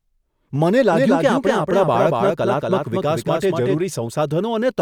મને લાગ્યું કે આપણે આપણા બાળકના કલાત્મક વિકાસ માટે જરૂરી સંસાધનો અને